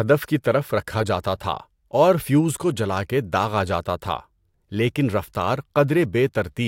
ہدف کی طرف رکھا جاتا تھا اور فیوز کو جلا کے داغا جاتا تھا، لیکن رفتار قدرے بے ترتیب